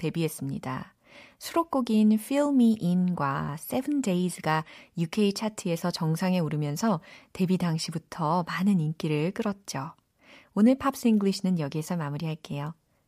데뷔했습니다. 수록곡인 Feel Me In과 Seven Days가 UK 차트에서 정상에 오르면서 데뷔 당시부터 많은 인기를 끌었죠. 오늘 팝스 잉글리시는 여기에서 마무리할게요.